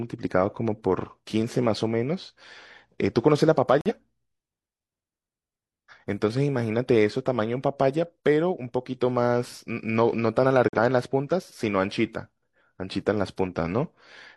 multiplicado como por 15 más o menos. Eh, ¿tú conoces la papaya? Entonces imagínate eso, tamaño en papaya, pero un poquito más, n- no, no tan alargada en las puntas, sino anchita. Anchita en las puntas, ¿no?